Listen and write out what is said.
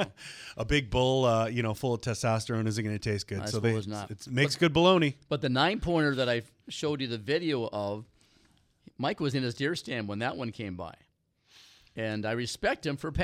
know. a big bull, uh, you know, full of testosterone isn't going to taste good. I so they, not. it makes but, good bologna. But the nine pointer that I showed you the video of, Mike was in his deer stand when that one came by, and I respect him for